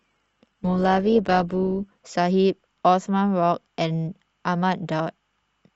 Moulavi Babu Sahib Othman Wok and Ahmad Daud